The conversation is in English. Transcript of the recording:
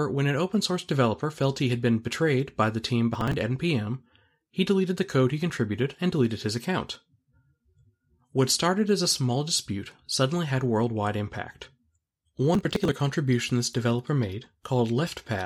when an open source developer felt he had been betrayed by the team behind NPM, he deleted the code he contributed and deleted his account. What started as a small dispute suddenly had worldwide impact. One particular contribution this developer made, called LeftPad,